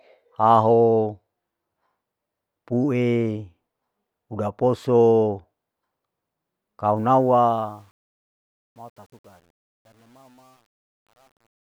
haho, puw'e, uda poso, kaunawa au tasuka re, karna mama, haram re